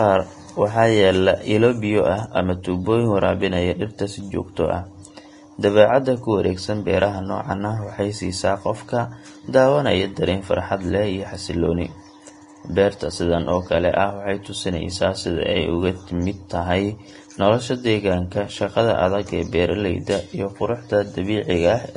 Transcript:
qaar waxaa yaala ilo biya aha ama tubooyin warabinaya dhirta si joogto ah . Dabecadda ku wareegsan beeraha nocan ah waxeey siisa qofka dawanaya dareen farxad leh iyo xasilloni ,beerta sidan oo kale ah waxeey tusineysaa sida ay uga mid tahay nolosha degaanka ,shaqada adag ee beeralayda iyo quruxda dabiiciga aha